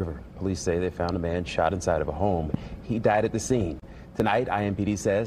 River. Police say they found a man shot inside of a home. He died at the scene. Tonight, IMPD says